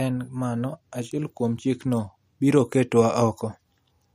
en mana achiel kuom chikno ibiro ketwa oko.